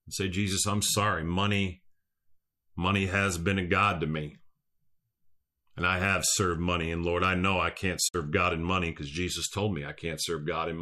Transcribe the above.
And say, Jesus, I'm sorry. Money, money has been a God to me and I have served money. And Lord, I know I can't serve God in money because Jesus told me I can't serve God in